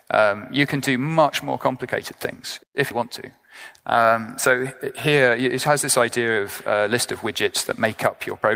Um, you can do much more complicated things if you want to. Um, so here, it has this idea of a list of widgets that make up your progress